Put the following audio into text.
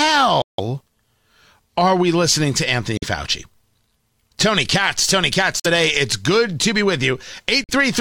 hell are we listening to Anthony Fauci? Tony Katz, Tony Katz today. It's good to be with you. 833